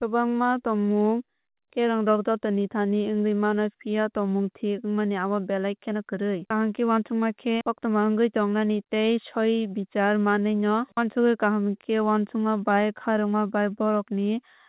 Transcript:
Kwbangma tonmong kerongrok jotoni thani wngwi mano phiya tonmung thik wngmani abo belai kheno kwrwi. Kaham khe uansukma khe koktwma wngwi tongmani tei soi bichar manui no uansukwi kaham khe uansukma bai khairokma bai borokni